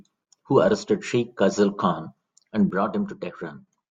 who arrested Sheikh Khaz'al Khan and brought him to Tehran.